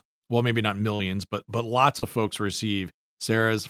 well, maybe not millions, but but lots of folks receive Sarah's